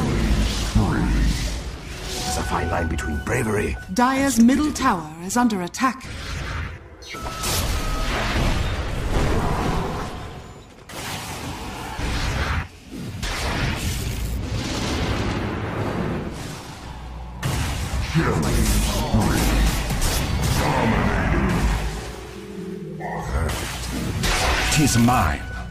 a fine line between bravery. Dire's middle tower is under attack. Killing Tis mine.